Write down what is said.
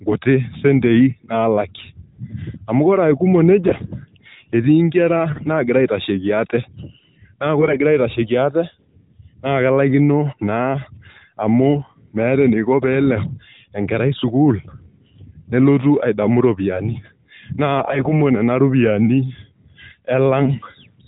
sentii naalakie. amu ore aa kumok nejia. erii nkera naagira aitasheki ate naa kelaikino naa amu meeta eniko pee eleo enkerai sukuul nelotu aing'oru ropiyiani